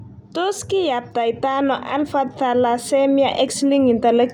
Tos kiyaptaitano alpha thalassemia x linked intellectual